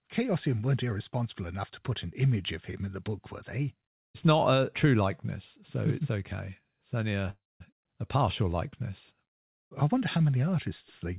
Chaosium weren't irresponsible enough to put an image of him in the book, were they? It's not a true likeness, so it's okay. it's only a, a partial likeness. I wonder how many artists they